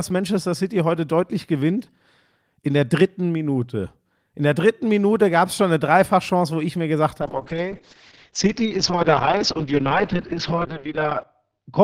dass Manchester City heute deutlich gewinnt? In der dritten Minute. In der dritten Minute gab es schon eine Dreifachchance, wo ich mir gesagt habe, okay, City ist heute heiß und United ist heute wieder